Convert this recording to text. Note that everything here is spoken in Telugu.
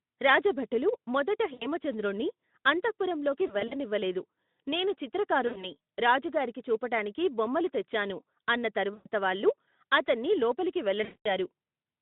రాజభటులు మొదట హేమచంద్రుణ్ణి, అంతఃపురంలోకి వెళ్ళనివ్వలేదు, నేను చిత్రకారుణ్ణి రాజుగారికి చూపటానికి బొమ్మలు తెచ్చాను అన్న తరువాత వాళ్లు అతన్ని లోపలికి వెళ్ళనిచ్చారు.